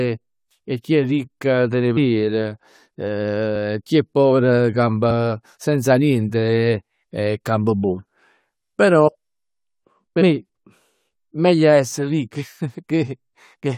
e chi è ricco ten 'e pensier. Chi è povero campa senza niente e e campa buon. Però p' me meglio a essere ricchi che